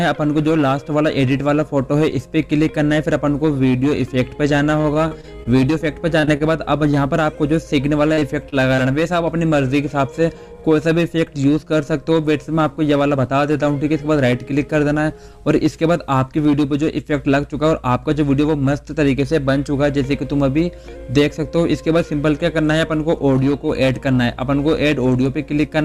है अपन को जो लास्ट वाला एडिट वाला फोटो है इस पर क्लिक करना है फिर अपन को वीडियो इफेक्ट पर जाना होगा वीडियो इफेक्ट पर जाने के बाद अब यहाँ पर आपको जो सिग्न वाला इफेक्ट लगा लेना वैसे आप अपनी मर्जी के हिसाब से कोई सा भी इफेक्ट यूज़ कर सकते हो बेट से मैं आपको ये वाला बता देता हूँ ठीक है इसके बाद राइट क्लिक कर देना है और इसके बाद आपकी वीडियो पर जो इफेक्ट लग चुका है और आपका जो वीडियो वो मस्त तरीके से बन चुका है जैसे कि तुम अभी देख सकते हो इसके बाद सिंपल क्या करना है अपन को ऑडियो को ऐड करना है अपन को ऐड ऑडियो पे क्लिक करना